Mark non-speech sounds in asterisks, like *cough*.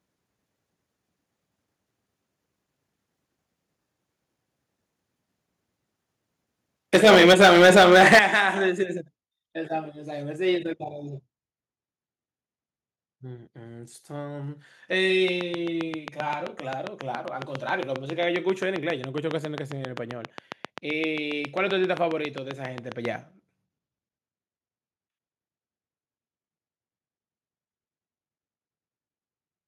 Esa misma, esa misma, esa misma. *laughs* Sí, sí, sí. Esa misma, esa misma. Sí, yo estoy claro. Mm, mm, Stone. Eh, claro, claro, claro. Al contrario, la música que yo escucho es en inglés. Yo no escucho canciones que en español. Eh, ¿cuál es tu artista favorito de esa gente? Pues ya.